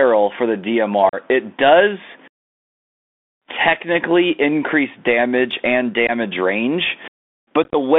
barrel for the DMR, it does technically increase damage and damage range, but the